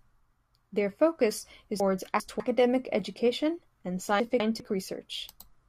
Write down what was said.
Their focus is towards academic education and scientific research.